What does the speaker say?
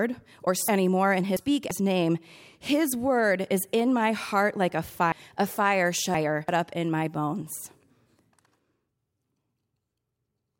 or speak any more in his name, his word is in my heart like a fire, a fire shut up in my bones.